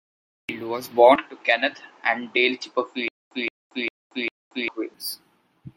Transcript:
Chipperfield was born to Kenneth and Dale Chipperfield South Wales.